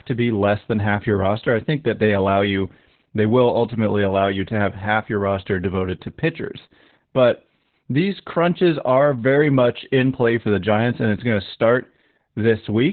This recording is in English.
to be less than half your roster. I think that they allow you, they will ultimately allow you to have half your roster devoted to pitchers. But these crunches are very much in play for the Giants, and it's going to start this week